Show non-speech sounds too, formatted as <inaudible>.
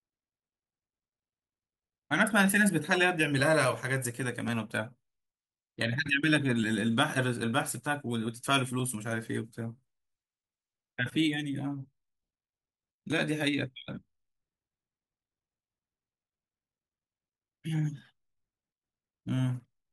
انا اسمع ان في ناس بتحل يد يعملها لها او حاجات زي كده كمان وبتاع يعني حد يعمل لك ال- ال- البح- البحث بتاعك وال- وتدفع له فلوس ومش عارف ايه وبتاع في يعني اه لا دي حقيقه <clears throat> مم.